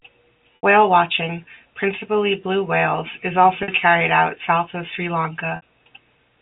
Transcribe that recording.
Whale-watching, principally blue whales, is also carried out south of Sri Lanka.